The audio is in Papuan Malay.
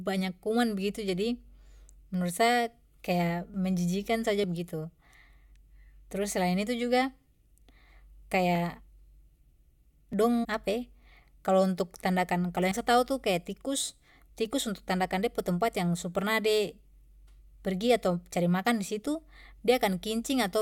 banyak kuman begitu, jadi menurut sa kaya menjijikkan saja begitu. Trus selain itu juga kaya dong kalo untuk tandakan, kalo yang sa tahu tu kaya tikus, tikus untuk tandakan da du tempat yang su perna de pergi ato cari makan disitu, dia akan kincing atau